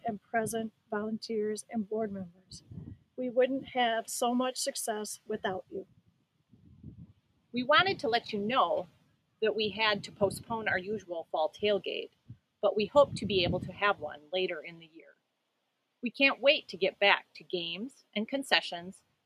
and present volunteers and board members. We wouldn't have so much success without you. We wanted to let you know that we had to postpone our usual fall tailgate, but we hope to be able to have one later in the year. We can't wait to get back to games and concessions